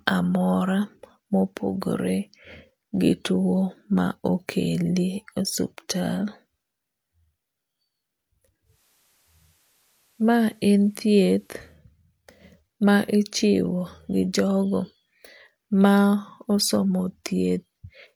amora mopogore gi tuo ma okele e osuptal? Ma en thieth ma ichiwo gi jogo ma osomo thieth